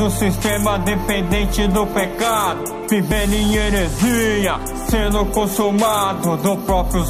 sistema, dependente do pecado Vivendo em heresia, sendo consumado dos próprios